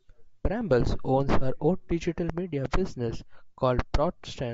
Brambles owns her own digital media business called Broadstance